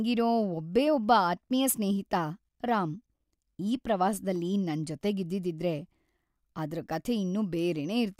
ನಂಗಿರೋ ಒಬ್ಬೇ ಒಬ್ಬ ಆತ್ಮೀಯ ಸ್ನೇಹಿತ ರಾಮ್ ಈ ಪ್ರವಾಸ್ದಲ್ಲಿ ನನ್ ಜೊತೆಗಿದ್ದಿದ್ರೆ ಅದ್ರ್‌ ಕಥೆ ಇನ್ನೂ ಬೇರೆನೇ